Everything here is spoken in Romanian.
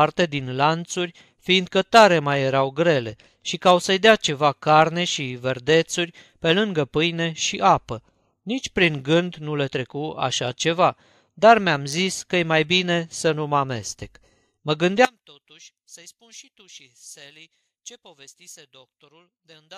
parte din lanțuri fiindcă tare mai erau grele și ca o să-i dea ceva carne și verdețuri pe lângă pâine și apă. Nici prin gând nu le trecu așa ceva, dar mi-am zis că e mai bine să nu mă amestec. Mă gândeam totuși să-i spun și tu și Sally ce povestise doctorul de îndată